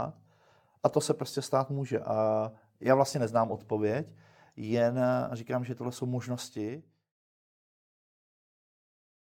A to se prostě stát může. A já vlastně neznám odpověď, jen říkám, že tohle jsou možnosti, které se už teďka dějou a rozhodně si